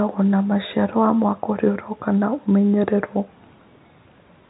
na maciaro ma mwaka ũrĩa ũroka, nĩ ũmenyagĩrĩrũo.